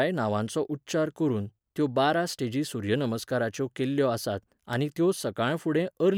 नांवांचो उच्चार करून, त्यो बारा स्टेजी सुर्य नमस्काराच्यो केल्ल्यो आसात, आनी त्यो सकाळफुडें अर्ली